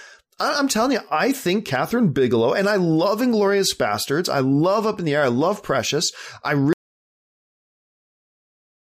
I'm telling you, I think Kathryn Bigelow, and I love Inglourious Basterds. I love Up in the Air. I love Precious. I really and